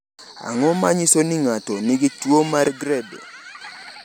Ang’o ma nyiso ni ng’ato nigi tuwo mar Grebe?